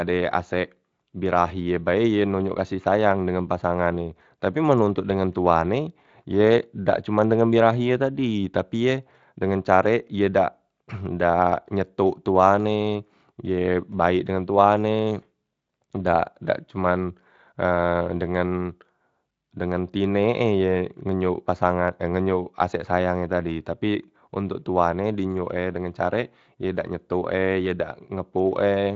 ngade asek birahi ye bae ye nunyuk kasih sayang dengan pasangannye, tapi men ontok dengan tuan e ye dak cuman dengan birahi ye tadi, tapi ye dengan carek ye dak dak nyetuk tuan e, ye baik dengan tuan e, dak dak cuman dengan dengan tine e ye ngeyuk pasangan eh ngenyuk asek sayangnye tadi, tapi untuk tuannye di nyuk e dengen carek ye dak nyetuk e, ye dak ngepuk e.